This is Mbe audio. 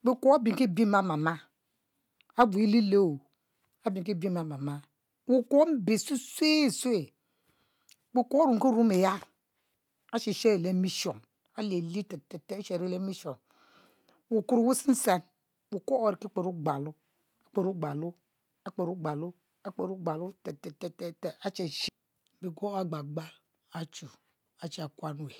wukuo abiem ki biem e' mama abiem ki biem e' papa wukuo mbe sue sue sue, wukuo enum ki ki rumo ya ashishero le mission alie lie te te te ashi shero le mission wukuo wusesen wukuo e' are ki kper ogbulo akper ogbalo te te te achu